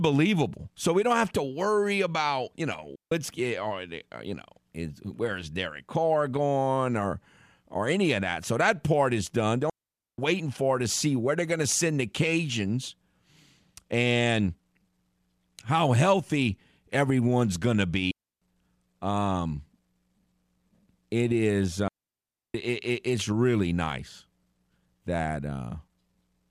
Unbelievable. So we don't have to worry about, you know, what's, or, uh, you know, is, where is Derek Carr gone or, or any of that. So that part is done. The only waiting for to see where they're going to send the Cajuns and how healthy everyone's going to be um, it is it, it's really nice that uh,